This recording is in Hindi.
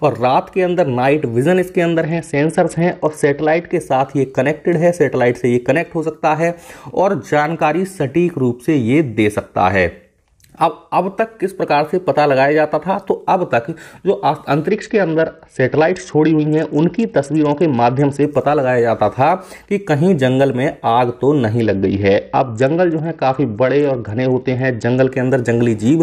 और रात के अंदर नाइट विजन इसके अंदर हैं सेंसर्स हैं और सेटेलाइट के साथ ये कनेक्टेड है सेटेलाइट से ये कनेक्ट हो सकता है और जानकारी सटीक रूप से ये दे सकता है अब अब तक किस प्रकार से पता लगाया जाता था तो अब तक जो अंतरिक्ष के अंदर सैटेलाइट्स छोड़ी हुई हैं उनकी तस्वीरों के माध्यम से पता लगाया जाता था कि कहीं जंगल में आग तो नहीं लग गई है अब जंगल जो है काफ़ी बड़े और घने होते हैं जंगल के अंदर जंगली जीव